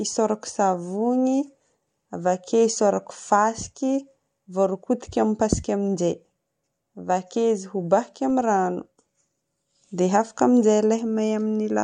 isôrako savony, avake isôrako fasiky vô rokotika amin'ny fasika aminjay. Vake izy kobagniko amin'ny rano. Dia afaka aminjay ilay may amin'ny